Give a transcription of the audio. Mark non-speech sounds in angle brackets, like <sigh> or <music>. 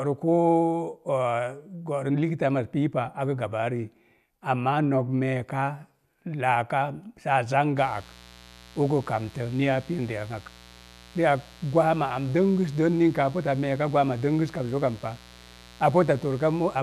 go'rə koo <hesitation> go'rə likitaamaz piipa akə gabaa rii. Amaa nok meeka, laaka saa zangə ak ukə ni a pin ri'ang ak. Ri'ak gwaama am dəngəsdən, nika a <unintelligible> meeka gwaama dəngəska zok kampa, a <unintelligible> torka mo, a